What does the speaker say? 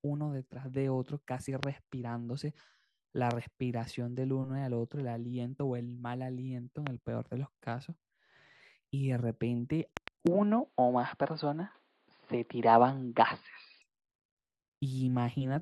uno detrás de otro, casi respirándose la respiración del uno y al otro, el aliento o el mal aliento en el peor de los casos, y de repente uno o más personas se tiraban gases. Y Imagínate